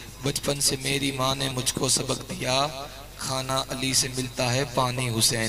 बचपन से मेरी माँ ने मुझको सबक दिया खाना अली से मिलता है पानी हुसैन